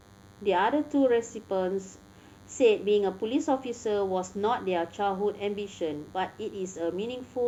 the other two recipients said being a police officer was not their childhood ambition but it is a meaningful